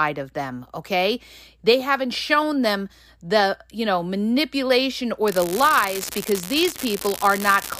of them, okay? They haven't shown them the, you know, manipulation or the lies because these people are not